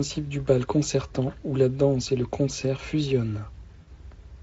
principe du Bal concertant ou la danse et le concert fusionnent.